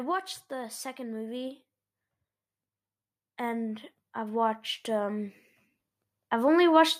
watched the second movie. And I've watched. Um, I've only watched